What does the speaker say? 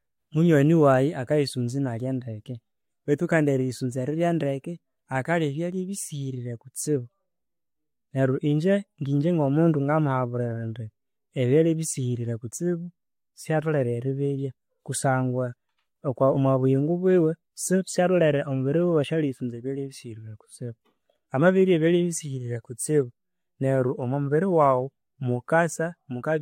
Munywani wayi akayisunza inialya ndeke beithu kandi eriyisunza erirya ndeke, akalhya ebyalha ebisihirire kutsibu. Neryo ingye ngingye ngo' mundu, ngamuhabulira indi ebyalhya ebisihire kutsibu syatholere eribirya kusangwa okwa omwa buying buwe, syatholhere omubiri wuwe syatholher ebyalhya ebisihire kutsibu. Amabirirya ebyalhya eibisihirire kutsibu neryo omwa mubiri waghu mukasa mukaby